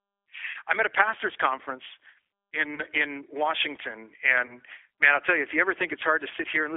I'm at a pastor's conference in, in Washington, and Man, I'll tell you, if you ever think it's hard to sit here and